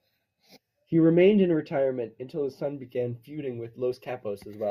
He remained in retirement until his son began feuding with Los Capos as well.